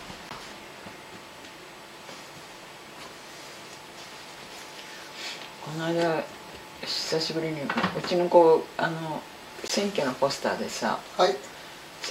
この間久しぶりにうちの子あの選挙のポスターでさ、はい、